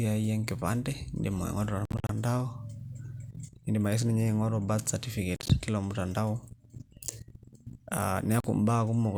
esiai enkipande, iindim aing'oru tormutandao iindim ake sininye aing'oru birth certificate tilo mutandao aa neeku mbaa kumok